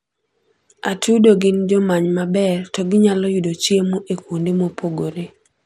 atudo gin jomany maber to ginyalo yudo chiemo e kuonde mopogore